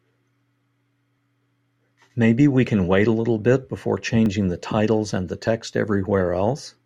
Maybe we can wait a little bit before changing the titles and the text everywhere else?